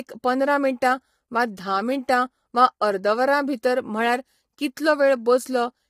एक पंदरां मिनटां वा धा मिनटां वा अर्द वरां भितर म्हळ्यार कितलो वेळ बसलो